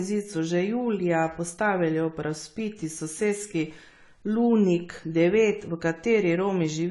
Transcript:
zid so že julija postavili ob razvpiti soseski Lunik devet, v kateri Romi